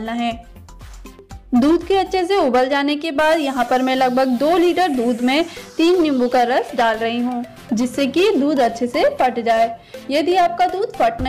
है दूध के अच्छे से उबल जाने के बाद यहाँ पर मैं लगभग दो लीटर दूध में तीन नींबू का रस डाल रही हूँ जिससे कि दूध अच्छे से फट जाए यदि आपका दूध फट